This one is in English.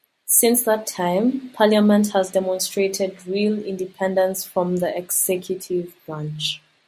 Since that time, Parliament has demonstrated real independence from the executive branch.